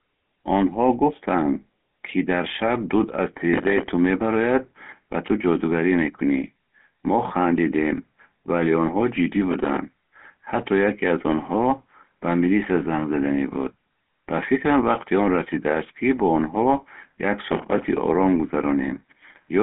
Онҳо гуфтанд, ки дар шаб дуд аз тирезаи ту мебарояд ва ту ҷодугарӣ мекунӣ! Мо хандидем, вале онҳо ҷиддӣ буданд! Ҳатто яке аз онҳо ба милиса занг заданӣ буд. Ба фикрам, вақти он расидааст, ки бо онҳо як сӯҳбати ором гузаронем.